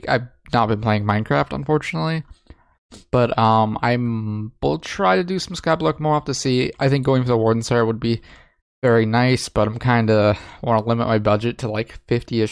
I've not been playing Minecraft, unfortunately. But um, I will try to do some Skyblock more off to see. I think going for the Warden Star would be very nice, but I'm kind of want to limit my budget to like 50-ish